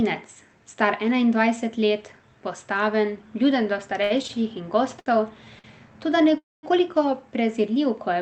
edinec, star enaindvajset let, postaven, vljuden do starejših in gostov, toda nekoliko prezirljiv, ko